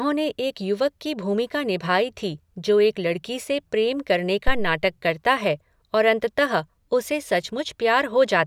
उन्होंने एक युवक की भूमिका निभाई थी जो एक लड़की से प्रेम करने का नाटक करता है और अंततः उसे सचमुच प्यार हो